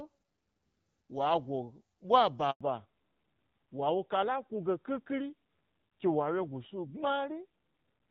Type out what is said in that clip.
wa go ɓwa ba, ba wawo kala kuge khi khi ri kewa wyegu snu gbmari